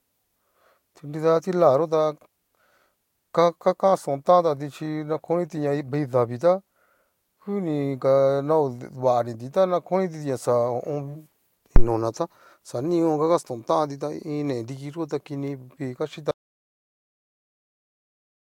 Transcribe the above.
Nrida tila yo'o ta ga kastontantanti chí nakoniti na vei davii tá ngu ni ga na ovaniti tá na koniti xá ho o on. nona ta xa nion nga astontantita ine nriki yóo ta kini vii achítati,